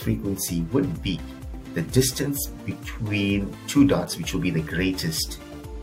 frequency would be the distance between two dots, which will be the greatest.